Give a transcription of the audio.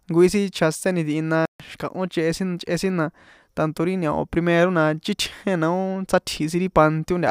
nkojin sin chjaséni ntihi na xi̱kaho chehe ichꞌe sin na tanto ri ñao primero na nchítjen na ó sátsji̱ sin ri panteo